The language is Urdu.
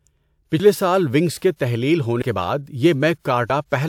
پچھلے سال ونگز کے تحلیل ہونے کے بعد یہ میک کارٹنی کا پہلا